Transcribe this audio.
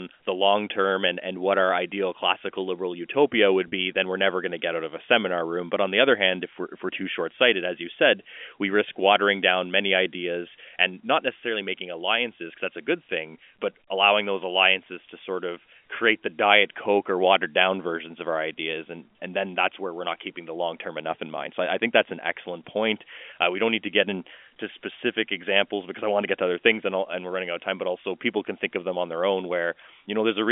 the long term and and what our ideal classical liberal utopia would be then we're never going to get out of a seminar room but on the other hand if we're, if we're too short-sighted as you said we risk watering down many ideas and not necessarily making alliances because that's a good thing but allowing those alliances to sort of create the diet coke or watered down versions of our ideas and and then that's where we're not keeping the long term enough in mind so I, I, think that's an excellent point uh, we don't need to get in to specific examples because I want to get to other things and, and we're running out of time, but also people can think of them on their own where, you know, there's a